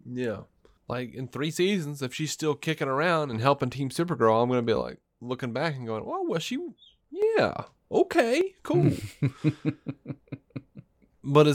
Yeah. Like in three seasons, if she's still kicking around and helping Team Supergirl, I'm going to be like looking back and going, "Oh, well, she, yeah, okay, cool." but it's